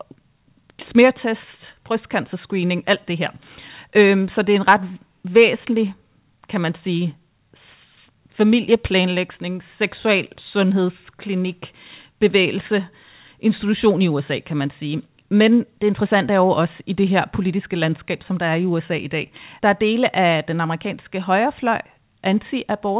smertest, screening, alt det her. Øhm, så det er en ret væsentlig, kan man sige, familieplanlægning, seksual sundhedsklinik, bevægelse, institution i USA, kan man sige. Men det interessante er jo også i det her politiske landskab, som der er i USA i dag. Der er dele af den amerikanske højrefløj, anti-abort,